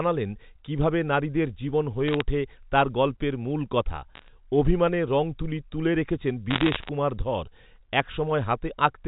জানালেন, কীভাবে নারীদের জীবন হয়ে ওঠে তাঁর গল্পের মূল কথা। অভিমানে রং তুলি তুলে রেখেছেন বিদেশ কুমার ধর। একসময় হাতে আঁকতেন